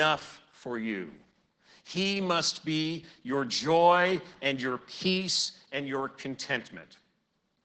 enough for you. He must be your joy and your peace and your contentment.